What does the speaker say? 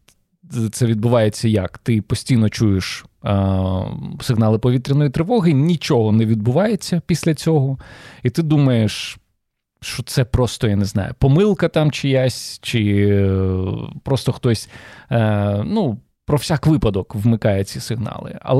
це відбувається як? Ти постійно чуєш сигнали повітряної тривоги, нічого не відбувається після цього, і ти думаєш що це просто, я не знаю, помилка там чиясь, чи е, просто хтось, е, ну, про всяк випадок вмикає ці сигнали.